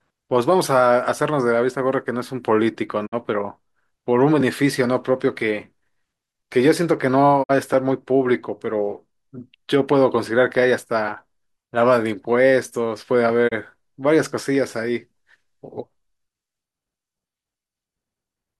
pues vamos a hacernos de la vista gorda que no es un político, ¿no? Pero por un beneficio no propio que que yo siento que no a estar muy público, pero yo puedo considerar que hay hasta lavada de impuestos, puede haber varias cosillas ahí. O-